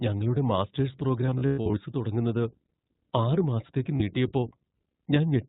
ഞങ്ങളുടെ മാസ്റ്റേഴ്സ് പ്രോഗ്രാമിലെ കോഴ്സ് തുടങ്ങുന്നത് ആറ് മാസത്തേക്ക് നീട്ടിയപ്പോ ഞാൻ